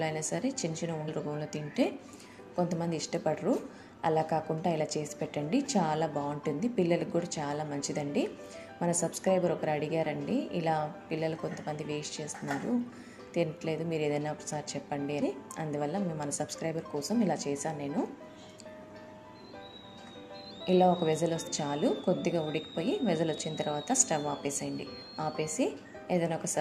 అయినా సరే చిన్న చిన్న రూపంలో తింటే కొంతమంది ఇష్టపడరు అలా కాకుండా ఇలా చేసి పెట్టండి చాలా బాగుంటుంది పిల్లలకు కూడా చాలా మంచిదండి మన సబ్స్క్రైబర్ ఒకరు అడిగారండి ఇలా పిల్లలు కొంతమంది వేస్ట్ చేస్తున్నారు తినట్లేదు మీరు ఏదైనా ఒకసారి చెప్పండి అందువల్ల మన సబ్స్క్రైబర్ కోసం ఇలా చేశాను నేను ఇలా ఒక వెజల్ వస్తే చాలు కొద్దిగా ఉడికిపోయి వెజల్ వచ్చిన తర్వాత స్టవ్ ఆపేసేయండి ఆపేసి ఏదైనా ఒక